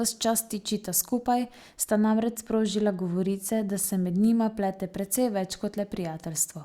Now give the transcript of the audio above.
ves čas tičita skupaj, sta namreč sprožila govorice, da se med njima plete precej več kot le prijateljstvo.